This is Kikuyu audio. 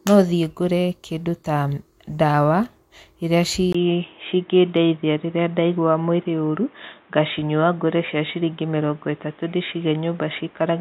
no thiĩ ngũre kĩndũ ta ndawa iria cingĩndeithia rĩrĩa ndaigua mwĩrĩ ũru ngaciyua. Ngure cia ciringi mĩrongo ĩtatũ ndĩcige nyũmba cikarage